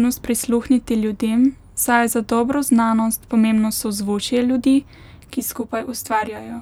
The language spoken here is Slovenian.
prisluhniti ljudem, saj je za dobro znanost pomembno sozvočje ljudi, ki skupaj ustvarjajo.